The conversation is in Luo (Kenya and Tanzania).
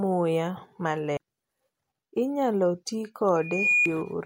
muya maler. Inyaloti kode eyore